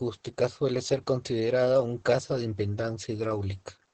acústica suele ser considerada un caso de impedancia hidráulica.